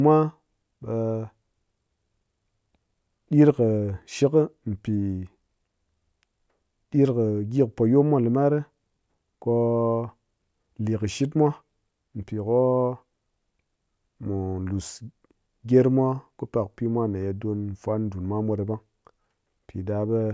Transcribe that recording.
mwa ɓe ɗir kishik mwa pi gyi poyom mwa limar ko-o likɨ shitmwa pi ko-o mu lus gyermwa kɨ pakpimwa ye don fwan dunmwa mwa ɗi ɓang piɗa ɓe